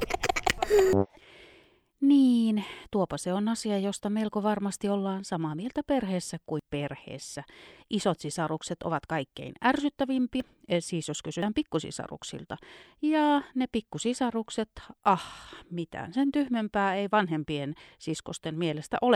Tuopa se on asia, josta melko varmasti ollaan samaa mieltä perheessä kuin perheessä. Isot sisarukset ovat kaikkein ärsyttävimpiä, e, siis jos kysytään pikkusisaruksilta. Ja ne pikkusisarukset, ah, mitään sen tyhmempää ei vanhempien siskosten mielestä